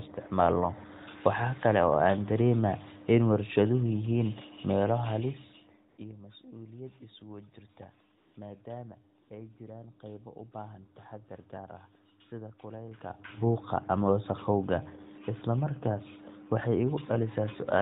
isticmaalno. Waxa kale oo aan dareemaa in warshaduhu yihiin meelo halis iyo mas’uuliyad isugu jirta, maadaama ay jiraan qaybo u baahan taxaddar gaar ah, sida kuleylka, buuqa, ama wasakhowga. Isla markaas, waxay igu dhalisaa su’aalo